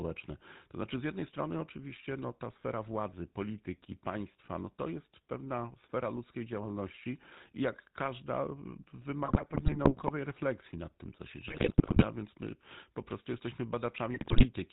społeczne. To znaczy, z jednej strony, oczywiście, no, ta sfera władzy, polityki, państwa, no to jest pewna sfera ludzkiej działalności i jak każda wymaga pewnej naukowej refleksji nad tym, co się dzieje, prawda? Więc my po prostu jesteśmy badaczami polityki